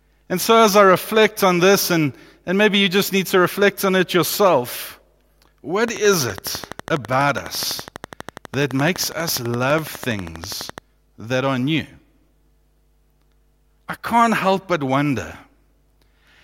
And so, as I reflect on this and and maybe you just need to reflect on it yourself. What is it about us that makes us love things that are new? I can't help but wonder